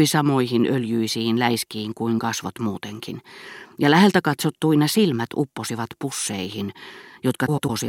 samoihin öljyisiin läiskiin kuin kasvot muutenkin. Ja läheltä katsottuina silmät upposivat pusseihin, jotka tuhosivat